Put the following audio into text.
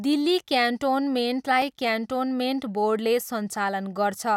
दिल्ली क्यान्टोनमेन्टलाई क्यान्टोनमेन्ट बोर्डले सञ्चालन गर्छ।